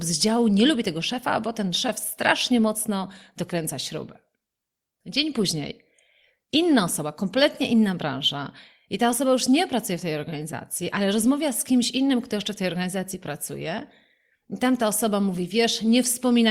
z działu nie lubi tego szefa, bo ten szef strasznie mocno dokręca śruby. Dzień później inna osoba, kompletnie inna branża, i ta osoba już nie pracuje w tej organizacji, ale rozmawia z kimś innym, kto jeszcze w tej organizacji pracuje, i tamta osoba mówi: Wiesz, nie wspominają